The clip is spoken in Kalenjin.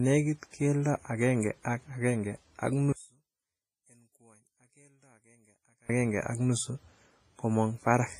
chenekit keldo agenge ak agenge ak nusu en gwony ak keldo agenge ak agenge ak nusu komong barak.